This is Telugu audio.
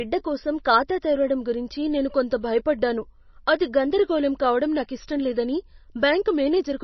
బిడ్డకోసం ఖాతా తెరవడం గురించి నేను కొంత భయపడ్డాను, అది గందరగోళం కావడం నాకిష్టం లేదని బ్యాంక్ మ్యానేజర్కు